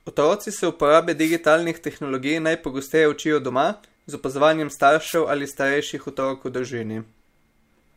Otroci se uporabe digitalnih tehnologij najpogosteje učijo doma, z opazovanjem staršev ali starejših otrok v družini.